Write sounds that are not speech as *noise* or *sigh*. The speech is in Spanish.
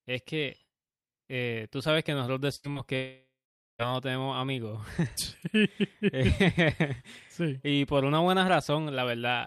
es que eh, tú sabes que nosotros decimos que no tenemos amigos. *laughs* *laughs* Sí. Y por una buena razón, la verdad.